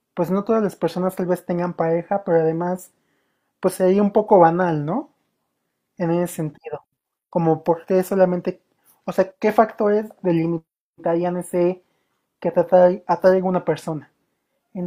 pues no todas las personas tal vez tengan pareja, pero además pues sería un poco banal, ¿no? En ese sentido. Como por qué solamente, o sea, qué factores delimitarían ese que atrae, atrae a una persona.